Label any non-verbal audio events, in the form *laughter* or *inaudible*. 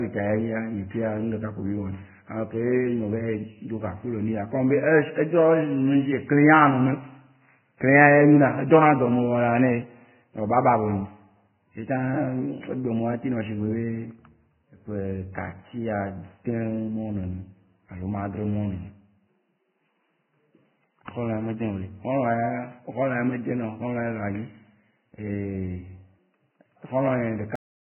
kapita yea nyi. Yea nye kuia, nu ɖeka kpo mí wɔ na. Ame keye me vayi do ha ku le nuya comme be ele num sie client nene. Client yea nyu nam. Edɔ na dɔm mewɔ na nae ye. Vɔ baba be nyu. Yetsã, egbe me wóa, ate nɔ sigbe be ɛƒe kati ade mawó nene, alo ame adre mawó nene. Xɔlɔ yea me dẽ o ɖe. Xɔlɔ yea, xɔlɔ yea me dẽ na oo. Xɔlɔ yea le anyi. *hesitation* Xɔlɔnye ɖeka